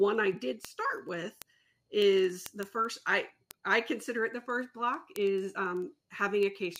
one I did start with is the first I I consider it the first block is um, having a case